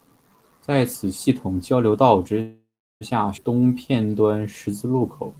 在此系统交流道之下东片端十字路口